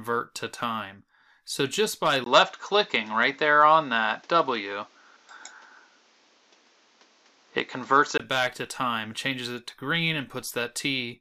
convert to time. So just by left clicking right there on that W, it converts it back to time, changes it to green, and puts that T